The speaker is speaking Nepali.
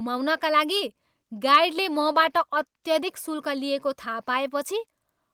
घुमाउनका लागि गाइडले मबाट अत्यधिक शुल्क लिएको थाहा पाएपछि म